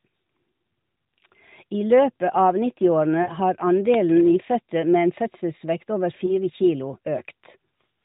I løpet av nittiårene har andelen nyfødte med en fødselsvekt over fire kilo økt.